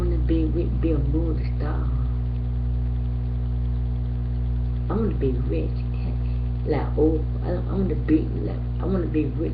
want to be, be a movie star. want to be rich like Oprah. I, I want to be like I want to be rich